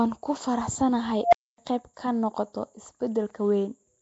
ku faraxsan yahay qayb ka noqdo isbeddelkan weyn.